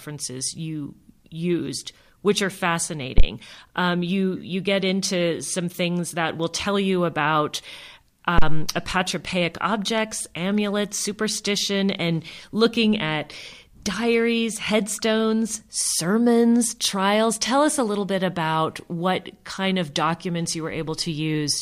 references you used which are fascinating. Um, you you get into some things that will tell you about. Um, apotropaic objects, amulets, superstition, and looking at diaries, headstones, sermons, trials. Tell us a little bit about what kind of documents you were able to use